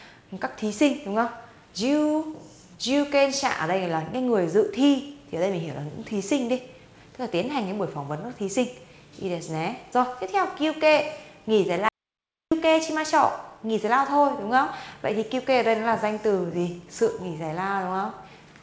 các thí sinh đúng không you you can xạ ở đây là những người dự thi thì ở đây mình hiểu là những thí sinh đi tức là tiến hành cái buổi phỏng vấn các thí sinh y desu né rồi tiếp theo kyuke nghỉ giải lao ma shimashou nghỉ giải lao thôi đúng không vậy thì kyuke ở đây nó là danh từ gì sự nghỉ giải lao đúng không